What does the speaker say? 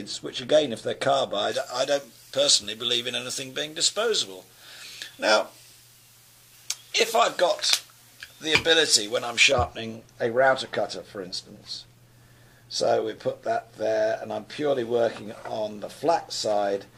which again, if they're carbide, I don't personally believe in anything being disposable. Now, if I've got the ability when I'm sharpening a router cutter, for instance, so we put that there, and I'm purely working on the flat side